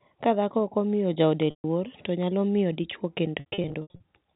Ka dhako ok omiyo jaode luor to nyalo miyo dichwo kend kendo.